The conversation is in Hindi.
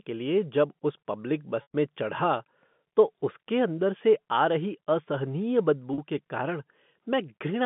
के लिए जब उस पब्लिक बस में चढ़ा तो उसके अंदर से आ रही असहनीय बदबू के कारण मैं घृणा